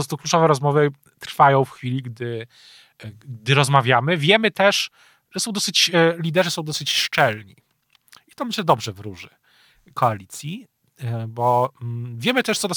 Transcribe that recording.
to kluczowe rozmowy trwają w chwili, gdy, e, gdy rozmawiamy. Wiemy też, że są dosyć, e, liderzy są dosyć szczelni. I to myślę dobrze wróży koalicji, bo mm, wiemy też co do